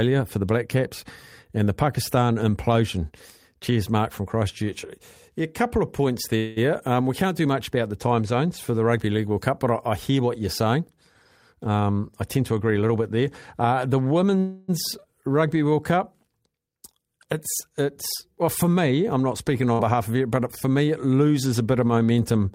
for the Black Caps and the Pakistan implosion. Cheers, Mark from Christchurch. Yeah, a couple of points there. Um, we can't do much about the time zones for the Rugby League World Cup, but I, I hear what you're saying. Um, I tend to agree a little bit there. Uh, the Women's Rugby World Cup, it's it's well for me. I'm not speaking on behalf of it, but for me, it loses a bit of momentum